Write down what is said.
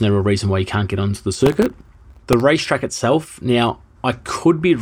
no real reason why you can't get onto the circuit. The racetrack itself, now I could be